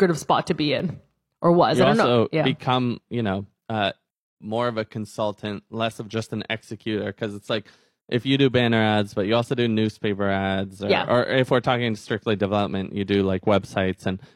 lucrative spot to be in or was. You I don't know. Yeah. Become you know uh, more of a consultant, less of just an executor, because it's like if you do banner ads, but you also do newspaper ads, or, yeah. or if we're talking strictly development, you do like websites, and